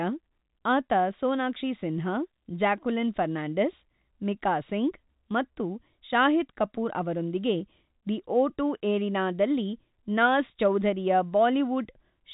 ಆತ ಸೋನಾಕ್ಷಿ ಸಿನ್ಹಾ, ಜಾಕ್ವೆಲಿನ್ ಫರ್ನಾಂಡೀಸ್, ಮೀಕಾ ಸಿಂಗ್ ಮತ್ತು ಶಾಹಿದ್ ಕಪೂರ್ ಅವರೊಂದಿಗೆ ದಿ ಓಟು ಎರೀನಾದಲ್ಲಿ ನಾಜ಼್ ಚೌಧರಿಯ ಬಾಲಿವುಡ್